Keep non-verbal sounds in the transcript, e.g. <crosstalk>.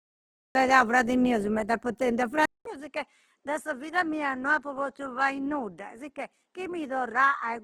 amalaidadu fradi miu e apu atendiu fradi miu, sicchè de sa vida mia non apu potziu fai nudda, sicchè chi mi torrà a <unintelligible>